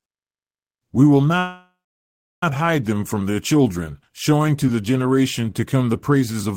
We will not hide them from their children, showing to the generation to come the praises of